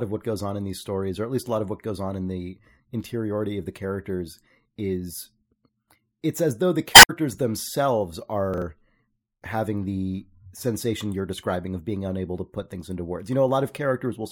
of what goes on in these stories, or at least a lot of what goes on in the interiority of the characters, is it's as though the characters themselves are having the sensation you're describing of being unable to put things into words. You know, a lot of characters will